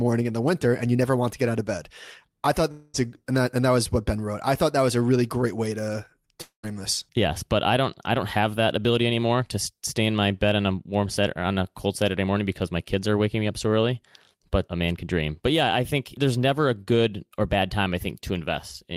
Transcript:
morning in the winter and you never want to get out of bed. I thought a and that, and that was what Ben wrote. I thought that was a really great way to frame this. Yes, but I don't I don't have that ability anymore to stay in my bed on a warm set or on a cold Saturday morning because my kids are waking me up so early. But a man can dream. But yeah, I think there's never a good or bad time. I think to invest,